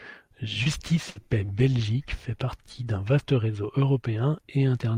Justice et Paix Belgique fait partie d’un vaste réseau européen et